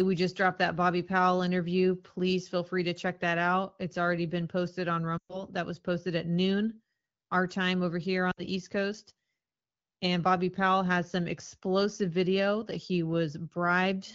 we just dropped that Bobby Powell interview. Please feel free to check that out. It's already been posted on Rumble. That was posted at noon, our time over here on the East Coast. And Bobby Powell has some explosive video that he was bribed